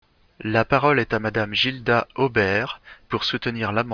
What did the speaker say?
La parole est à Madame Gilda Hobert, pour soutenir